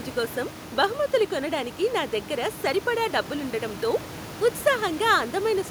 కోసం బహుమతులు కొనడానికి నా దగ్గర సరిపడా డబ్బులుండటంతో, ఉత్సాహంగా ఆ అందమైన